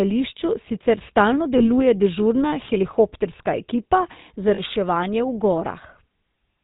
letališču sicer stalno deluje dežurna helikopterska ekipa za reševanje v gorah.